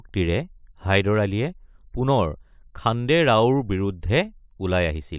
শক্তিৰে হায়দৰ আলীয়ে পুনৰ খাণ্ডে ৰাওৰ বিৰুদ্ধে ওলাই আহিছিল।